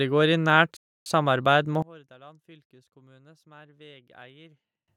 foregår i nært samarbeid med Hordaland Fylkeskommune som er vegeier.